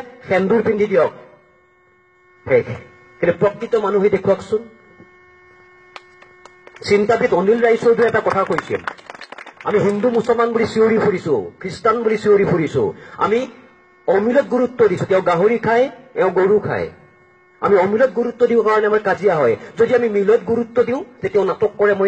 সেন্দুৰ পিন্ধি দিয়ক কিন্তু প্ৰকৃত মানুহে দেখুৱাকচোন চিন্তাবিদ অনিল ৰায় চৌধুৰী এটা কথা কৈছিল আমি হিন্দু মুছলমান বুলি চিঞৰি ফুৰিছো খ্ৰীষ্টান বুলি চিঞৰি ফুৰিছো আমি অমিলত গুৰুত্ব দিছো তেওঁ গাহৰি খায় এওঁ গৰু খায় আমি অমিলত গুৰুত্ব দিওঁ কাৰণে আমাৰ কাজিয়া হয় যদি আমি মিলত গুৰুত্ব দিওঁ তেতিয়া তেওঁ নাটক কৰে মই